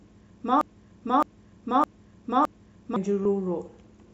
Mount Penjuru Road